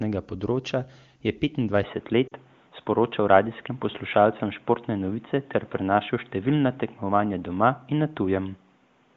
področja je petindvajset let sporočal radijskim poslušalcem športne novice ter prenašal številna tekmovanja doma in na tujem.